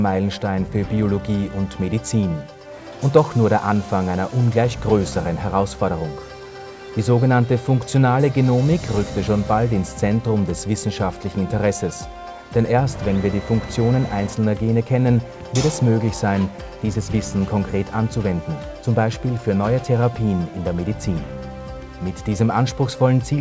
Meilenstein für Biologie und Medizin. Und doch nur der Anfang einer ungleich größeren Herausforderung. Die sogenannte funktionale Genomik rückte schon bald ins Zentrum des wissenschaftlichen Interesses. Denn erst wenn wir die Funktionen einzelner Gene kennen, wird es möglich sein, dieses Wissen konkret anzuwenden, zum Beispiel für neue Therapien in der Medizin. Mit diesem anspruchsvollen Ziel